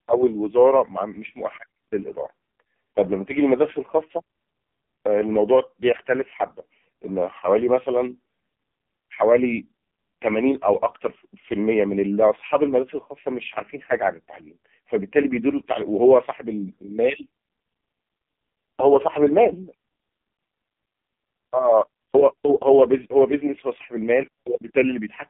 او الوزاره مع- مش مؤهلين للاداره طيب لما تيجي المدارس الخاصه آه، الموضوع بيختلف حبه ان حوالي مثلا حوالي 80 او اكتر في المية من اللي اصحاب المدارس الخاصة مش عارفين حاجة عن التعليم فبالتالي بيديروا التعليم وهو صاحب المال هو صاحب المال اه هو هو هو بز هو بيزنس هو صاحب المال هو بالتالي اللي بيتحكم